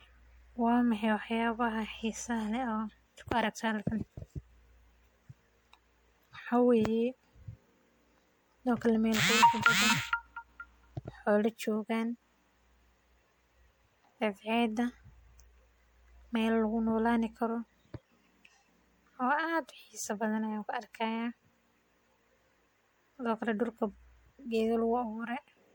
Waa maxay waxyabaha xisaha leh aa mesha ku arkakto waa in ee jogan cad ceda waa meel aad u fican oo gedha lagu abure